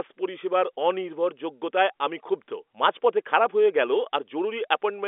পরিষেবার অনির্ভরযোগ্যতায় আমি ক্ষুব্ধ। মাঝপথে খারাপ হয়ে গেল আর জরুরি অ্যাপয়েন্টমেন্টটায়